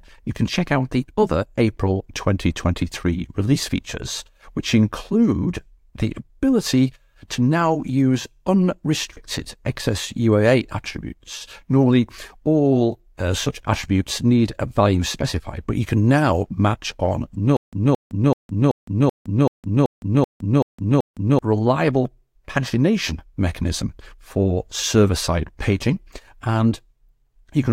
you can check out the other April 2023 release features, which include the ability to now use unrestricted XSUAA attributes. Normally, all uh, such attributes need a value specified, but you can now match on null reliable pagination mechanism for server side paging, and you can